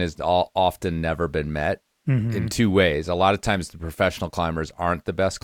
is all, often never been met mm-hmm. in two ways. A lot of times, the professional climbers aren't the best